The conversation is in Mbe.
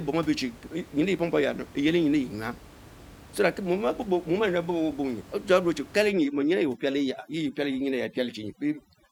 mieye pom pom eha eyele myin ye yam, so that mom eh abubch wch mym odga me chie mpin e que mpiake ye yaha kele myin ye piele eya,